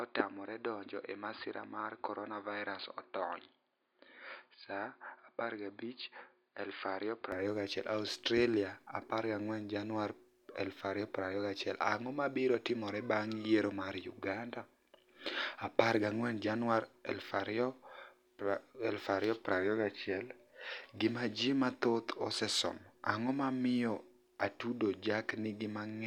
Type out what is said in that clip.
otamore donij e masira mar koroniavirus otoniy . Saaa 15 Janiuar 2021 Australia 14 Janiuar 2021 Anig'o mabiro timore banig' yiero mar Uganida? 14 Janiuar 2021 Gima Ji mathoth Osesomo . Anig'o momiyo Atudo jack niigi ji manig'eniy